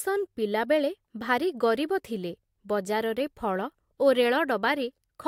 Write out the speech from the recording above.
ପିଲାବେଳେ ଭାରି ଗରିବ ଥିଲେ, ବଜାରରେ ଫଳ ଓ ରେଳଡବାରେ